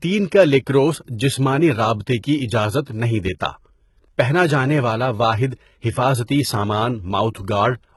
کا لیکروس جسمانی رابطے کی اجازت نہیں دیتا، پہنا جانے والا واحد حفاظتی سامان ماؤتھ گارڈ